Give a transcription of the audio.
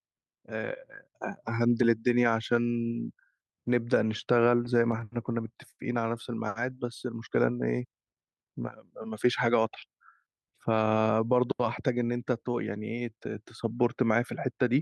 آه، اهندل الدنيا عشان نبدأ نشتغل زي ما احنا كنا متفقين على نفس الميعاد بس المشكلة ان ايه ما ما فيش حاجة واضحة فبرضه هحتاج ان انت تو- يعني ايه ت- تسبورت معايا في الحتة دي